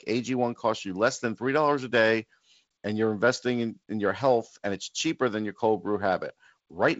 AG1 costs you less than $3 a day, and you're investing in, in your health, and it's cheaper than your cold brew habit. Right